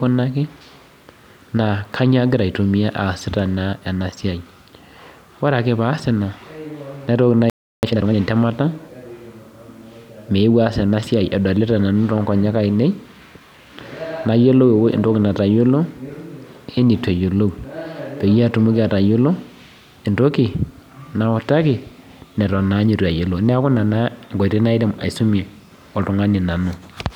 aidipaki na kanyio agira aitumia aasita enasia ore ake paas ina naitoki na aisho eletungani entemata paadol tonkonyek ainei nayiolou entoki natayiolo wenutueyiolou peyie atumoki atayiolo entoki nautaki atan nitueyiolou enkoitoi naidim iasumie oltungani nanu.